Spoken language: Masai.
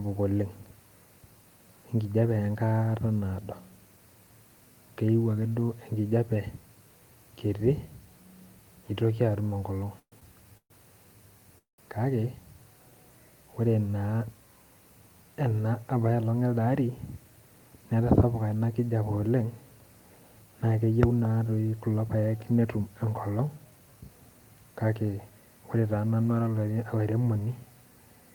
sapuk oleng' ,enkijape enkata naado keyieu ake ankijape kiti nitoki atum enkolong'.kake ore naa ena apa elong' elde ari, netasapuka ina kijape oleng' naa keyieu naa kulo paek netum enkolong' .kake ore taa nanu ara olairemoni